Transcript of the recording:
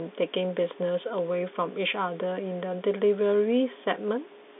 taking business away from each other in the delivery segment